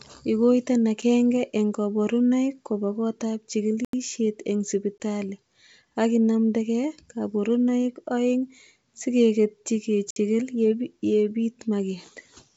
Igoiten agenge en koborunoik koba gotab chigilisiet en sipitali, ak inamdege koborunoik o'eng sikeketyi kechigil yebit maaget.